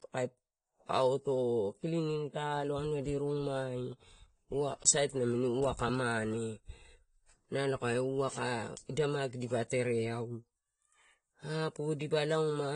taka papa uto kilinin kae alo anua adi rumai, sait namin waka mane. Kae alo anua ida maki dipa tereau apogu dipa lauma,